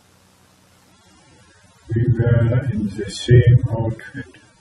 We were in the same outfit.